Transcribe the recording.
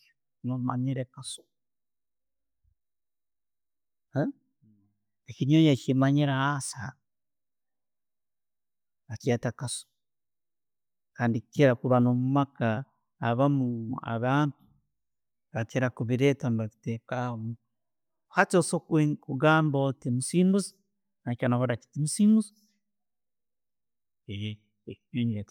Ekinyonyi kyemanyiire hansi hanu bakeitta kasu kandi biikira kubbera omumaka, abantu abakkira babireeta bateekaho. Hati osoko okugamba nti Musinguzi, hati nuhura Musinguzi.